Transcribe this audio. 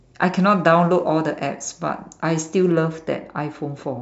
I cannot download all the apps but I still love that iPhone four